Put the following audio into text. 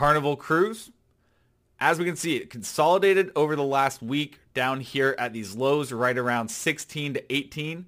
Carnival Cruise, as we can see, it consolidated over the last week down here at these lows right around 16 to 18.